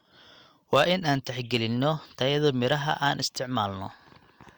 Waa in aan tixgelinno tayada miraha aan isticmaalno.